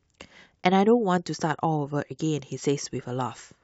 and I don't want to start all over again he says with a laugh